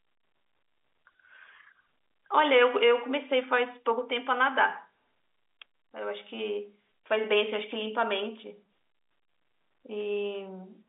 Olha, eu, eu comecei faz pouco tempo a nadar. Eu acho que faz bem, assim, eu acho que limpa a mente. E